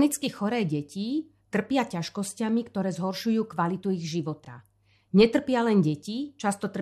Chronicky choré deti trpia ťažkosťami, ktoré zhoršujú kvalitu ich života. Netrpia len deti, často